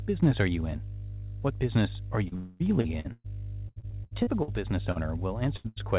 business are you in? What business are you really in? A typical business owner will answer this